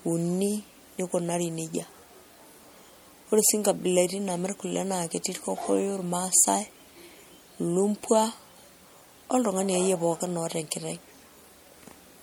uni nikunari neija ore sii nkabilaitin naamirr kule naa ketii irkokoyo, irmaasai, ilumbwa oltung'ani akeyie pookin oota enkiteng'.